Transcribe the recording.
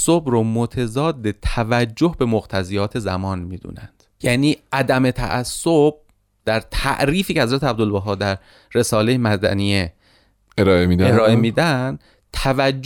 رو متضاد توجه به مقتضیات زمان میدونند یعنی عدم تعصب در تعریفی که حضرت عبدالبها در رساله مدنیه ارائه میدن ارائه میدن توجه